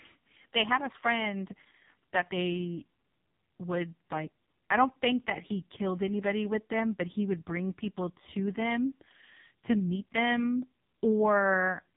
they had a friend that they would like. I don't think that he killed anybody with them, but he would bring people to them to meet them, or